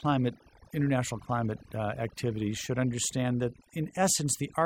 climate international climate uh, activities should understand that, in essence, the